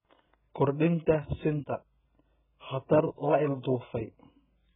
Kordhinta sinta: Khatar la ilduufay?